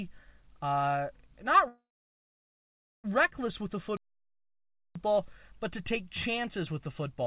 uh, not reckless with the football, but to take chances with the football.